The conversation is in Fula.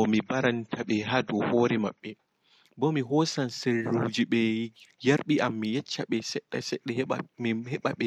mi barandante ɓe hadou hoore maɓɓe bo mi hoosan sirruji ɓe yarɓu am mi yecca ɓe seɗɗa seɗɗa heɓa ɓe